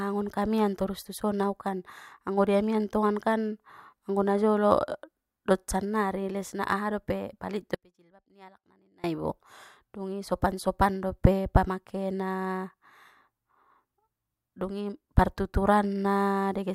ngon kamian torus tuson au kan anggo di amian tongan kan anggo najolo dot sannari les na aha dope palit ninnai bo dungi sopan-sopan dope pamake na, dungi partuturan na